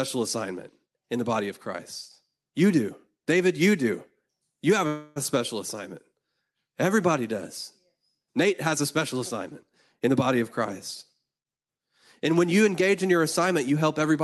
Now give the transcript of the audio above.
special assignment in the body of Christ. You do. David, you do. You have a special assignment. Everybody does. Nate has a special assignment in the body of Christ. And when you engage in your assignment, you help everybody